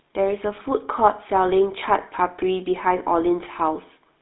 there is a food court selling Chaat Papri behind Oline's house